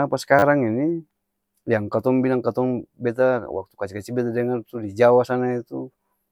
kanapa s'karang ini, yang katong bilang katong beta waktu kac-kacil beta dengar tu di jawa sana itu,